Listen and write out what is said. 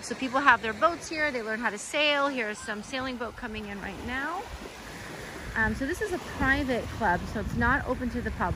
So people have their boats here. They learn how to sail. Here's some sailing boat coming in right now. Um, so this is a private club. So it's not open to the public.